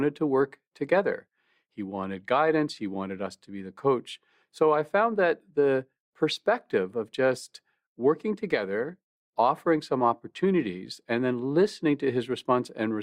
to work together. He wanted guidance, he wanted us to be the coach. So I found that the perspective of just working together, offering some opportunities, and then listening to his response and